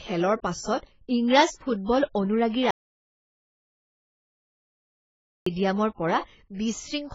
খেলৰ পাছত ইংৰাজ ফুটবল অনুৰাগীৰ ষ্টেডিয়ামৰ পৰা বিশৃংখলভাৱে